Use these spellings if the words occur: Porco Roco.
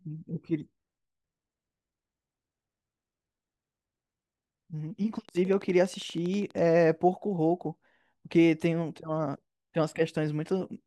eu queria. Uhum. Inclusive, eu queria assistir é, Porco Roco, porque tem, um, tem, uma- tem umas questões muito.